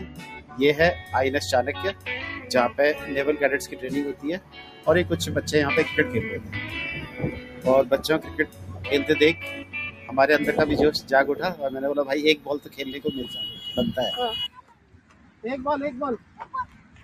हैं ये है आई एन एस चाणक्य जहाँ पे नेवल कैडेट्स की ट्रेनिंग होती है और ये कुछ बच्चे यहाँ पे क्रिकेट खेल रहे थे और बच्चों क्रिकेट खेलते देख हमारे अंदर का भी जोश जाग उठा और मैंने बोला भाई एक बॉल तो खेलने को मिल बनता है हाँ। एक बॉल एक बॉल हाँ।